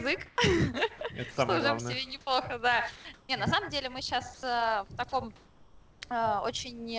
язык. Это самое что уже в себе неплохо, да. Не, на самом деле мы сейчас э, в таком э, очень